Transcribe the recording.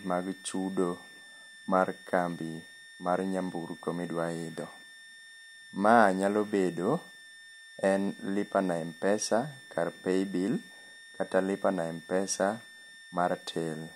mag chudo mar kambi mar nyamburko midwa idho. Mae nyalo bedo en Lipa na Mpesa kar paybill kata lipa na Mpesa mar Till.